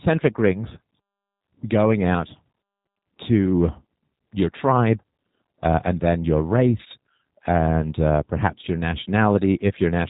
concentric rings, going out to your tribe uh, and then your race and uh, perhaps your nationality, if your